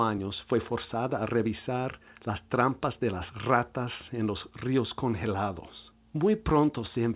años fue forzada a revisar las trampas de las ratas en los ríos congelados. Muy pronto se